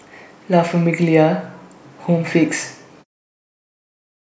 La Famiglia Home Fix and Artbox